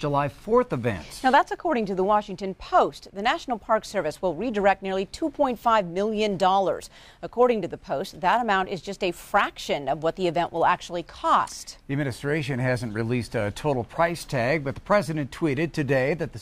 July 4th event. Now, that's according to the Washington Post. The National Park Service will redirect nearly $2.5 million. According to the Post, that amount is just a fraction of what the event will actually cost. The administration hasn't released a total price tag, but the president tweeted today that the